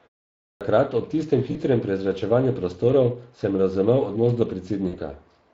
Takrat, ob tistem hitrem prezračevanju prostorov, sem razumel odnos do predsednika.